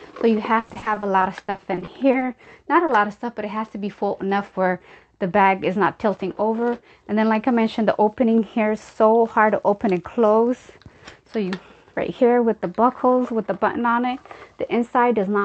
So you have to have a lot of stuff in here. Not a lot of stuff, but it has to be full enough where the bag is not tilting over and then like I mentioned the opening here is so hard to open and close so you right here with the buckles with the button on it the inside does not